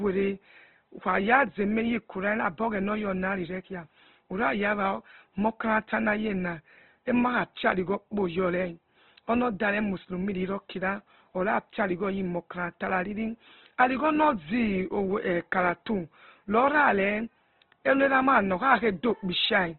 aguiere hakhaya zeme youwen no oghena oy on arire kia urayanad montanants nayens emakkafrio roghokpoyore onudare muorumi rekiraporapia vighayimokants nari avrignonozi owe eh karatu rovare jonieramana okhakhe dopitelia